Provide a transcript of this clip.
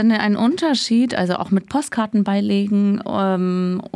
denn ein Unterschied, also auch mit Postkartenbeilegen ähm,